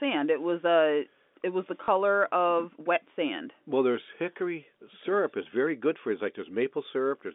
sand. It was a it was the color of wet sand. Well, there's hickory syrup is very good for you. It's like there's maple syrup, there's